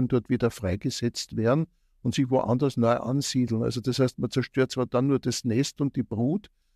dort wieder freigesetzt werden und sich woanders neu ansiedeln. Also das heißt, man zerstört zwar dann nur das Nest und die Brut,